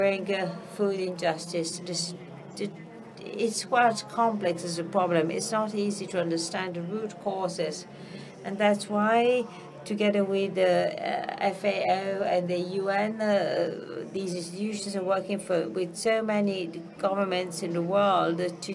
food injustice. This it's quite complex as a problem. It's not easy to understand the root causes. And that's why, together with the uh, FAO and the UN, uh, these institutions are working for, with so many governments in the world to